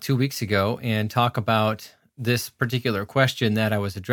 two weeks ago and talk about this particular question that I was